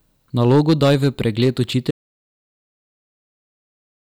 Nalogo daj v pregled učitelju